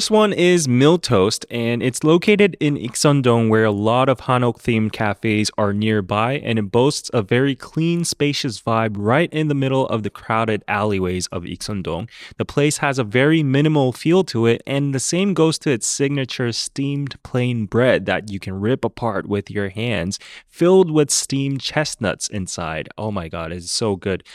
one is Mill Toast, and it's located in Ikseondong, where a lot of Hanok themed cafes are nearby, and it boasts a very clean, spacious vibe right in the middle of the crowded alleyways of Ikseondong. The place has a very minimal feel to it, and the same goes to its signature steamed plain bread that you can rip apart with your hands, filled with steamed chestnuts inside. Oh my god, it's so good.